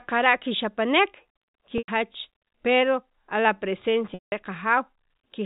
xaqara' kixapanek kijach pero a la presencia re qajaw